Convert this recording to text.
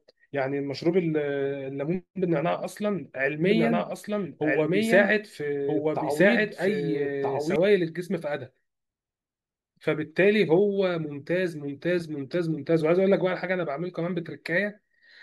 يعني المشروب ال- الليمون بالنعناع اصلا علميا هو بيساعد في تعويض اي سوائل الجسم فقدها فبالتالي هو ممتاز ممتاز ممتاز ممتاز وعايز اقول لك بقى على حاجه انا بعمله كمان بتركايه